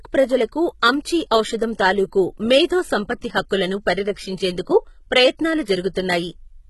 ప్రజలకు అమ్చి ఔషధం తాలూకు మేధో సంపత్తి హక్కులను పరిరక్షించేందుకు ప్రయత్నాలు జరుగుతున్నాయి.